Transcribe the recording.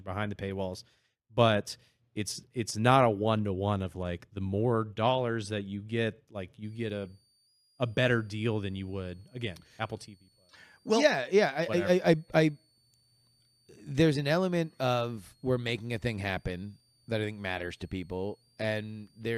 or behind the paywalls, but it's it's not a one to one of like the more dollars that you get, like you get a a better deal than you would again Apple TV. Well, yeah, yeah. I, I, I, I, there's an element of we're making a thing happen that I think matters to people, and there's